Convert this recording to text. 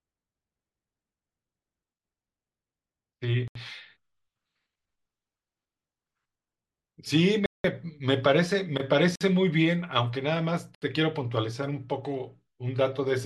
Sí. Sí, me, me parece, me parece muy bien, aunque nada más te quiero puntualizar un poco un dato de ese